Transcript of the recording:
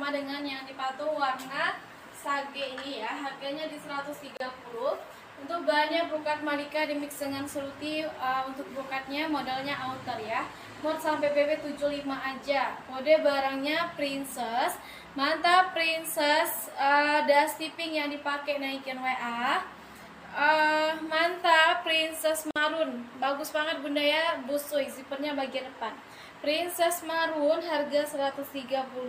dengan yang dipatung warna sage ini ya harganya di 130 untuk bahannya brokat malika di mix dengan seluti uh, eh, untuk brokatnya modalnya outer ya mod sampai PP75 aja kode barangnya princess mantap princess uh, eh, das tipping yang dipakai naikin WA uh, eh, mantap princess marun bagus banget bunda ya busui zippernya bagian depan Princess Maroon harga 130